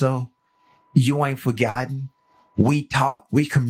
SO. You ain't forgotten. We talk, we